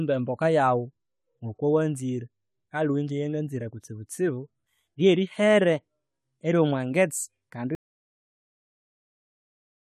emboka yaghu ngokowanzire aliwe ingye eyanganzire kutsibutsibu, rye rihere erya mwangetse kandi